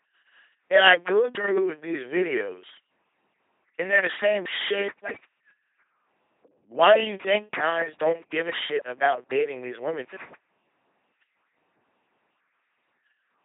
And I go through these videos and they're the same shit. Like, why do you think guys don't give a shit about dating these women today?